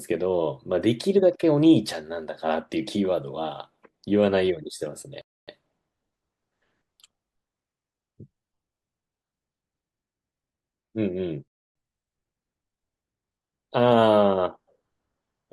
すけど、まあ、できるだけお兄ちゃんなんだからっていうキーワードは言わないようにしてますね。うんうん。ああ、